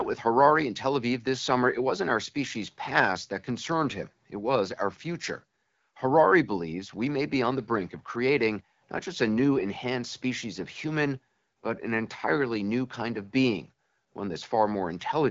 with Harari in Tel Aviv this summer, it wasn't our species' past that concerned him, it was our future. Harari believes we may be on the brink of creating not just a new enhanced species of human, but an entirely new kind of being one that's far more intelligent